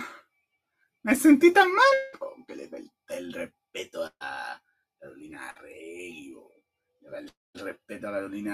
vida me sentí tan mal. Aunque oh, le falté el respeto a Carolina Rey, oh, le falté respeto a Carolina